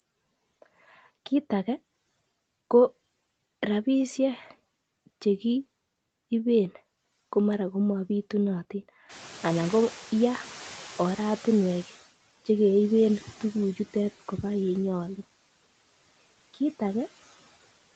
kiit age ko rabisiek chegiiben komara komabitunatin anan ko yaa oratinuek chekeiben tuguchutet kobaa yenyolu, kiit age